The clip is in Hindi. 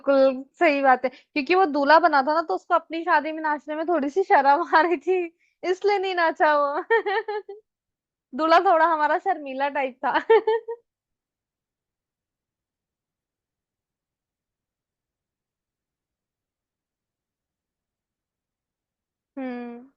बिल्कुल सही बात है क्योंकि वो दूल्हा बना था ना तो उसको अपनी शादी में नाचने में थोड़ी सी शर्म आ रही थी इसलिए नहीं नाचा वो दूल्हा थोड़ा हमारा शर्मीला टाइप था हम्म